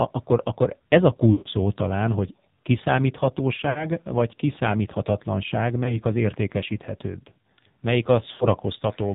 akkor, akkor ez a kulcs szó talán, hogy kiszámíthatóság vagy kiszámíthatatlanság, melyik az értékesíthetőbb? Melyik a szórakoztatóbb